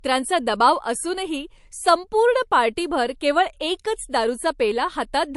मित्रांचा दबाव असूनही संपूर्ण पार्टीभर केवळ एकच दारूचा पेला हातात